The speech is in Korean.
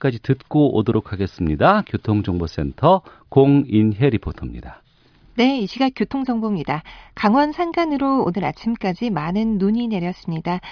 듣고 오도록 하겠습니다. 교통정보센터 공인혜 리포터입니다. 네, 이 시각 교통정보입니다. 강원 산간으로 오늘 아침까지 많은 눈이 내렸습니다.